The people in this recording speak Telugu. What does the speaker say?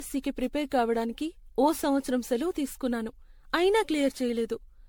ప్రిపేర్ కావడానికి ఓ సంవత్సరం సెలవు తీసుకున్నాను, అయినా క్లియర్ చేయలేదు.